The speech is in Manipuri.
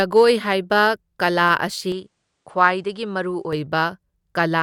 ꯖꯒꯣꯏ ꯍꯥꯏꯕ ꯀꯂꯥ ꯑꯁꯤ ꯈ꯭ꯋꯥꯏꯗꯒꯤ ꯃꯔꯨꯑꯣꯏꯕ ꯀꯂꯥꯅꯤ